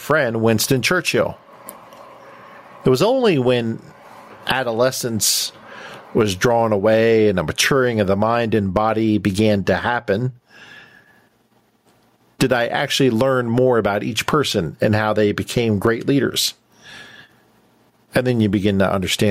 friend, Winston Churchill. It was only when adolescence was drawn away and a maturing of the mind and body began to happen did I actually learn more about each person and how they became great leaders and then you begin to understand